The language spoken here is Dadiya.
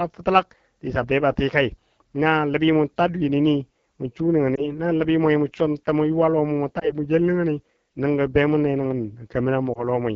fətəg dasi ba tikai na ləbi mʊ ta dweyeni mʊ su nəngəni nan ləbi mwe mu ta mu jəl nənni nəngɔ be mʊnle kemən a mʊgɔ lɔ mui,